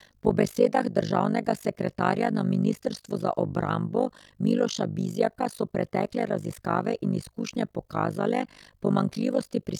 Po besedah državnega sekretarja na ministrstvu za obrambo Miloša Bizjaka so pretekle raziskave in izkušnje pokazale pomanjkljivosti pri